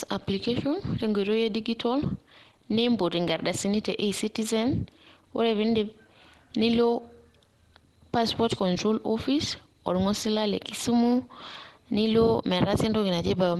application tenkoitoi e digital ,niimput ikardasini te e-citizen, Ore piidip nilo passport control office orng'osila le kisumu, nilo metaasi entoki naji